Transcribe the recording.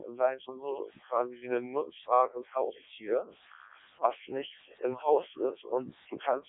sagen wir es mal so, quasi wie ein nutzbares Haustier, was nicht im Haus ist und du kannst